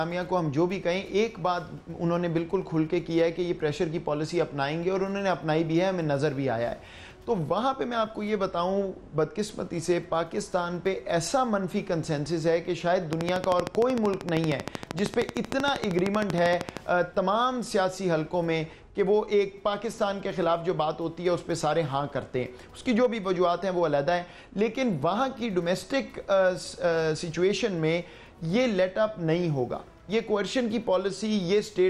کو ہم جو بھی کہیں ایک بات انہوں نے بالکل کھل کے کی ہے کہ یہ پریشر کی پالیسی اپنائیں گے اور انہوں نے اپنائی بھی ہے ہمیں نظر بھی آیا ہے تو وہاں پہ میں آپ کو یہ بتاؤں بدقسمتی سے پاکستان پہ ایسا منفی کنسنسز ہے کہ شاید دنیا کا اور کوئی ملک نہیں ہے جس پہ اتنا اگریمنٹ ہے تمام سیاسی حلقوں میں کہ وہ ایک پاکستان کے خلاف جو بات ہوتی ہے اس پہ سارے ہاں کرتے ہیں اس کی جو بھی وجوہات ہیں وہ علیحدہ ہیں لیکن وہاں کی ڈومیسٹک سچویشن میں یہ لیٹ اپ نہیں ہوگا یہ کوئرشن کی پالیسی یہ